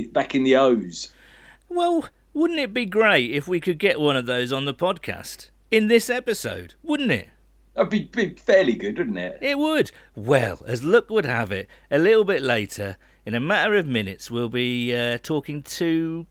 back in the O's. Well, wouldn't it be great if we could get one of those on the podcast in this episode? Wouldn't it? That'd be, be fairly good, wouldn't it? It would. Well, as luck would have it, a little bit later, in a matter of minutes, we'll be uh, talking to